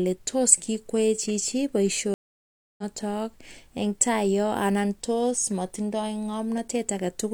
tos matindai ngamnatet Ake tugul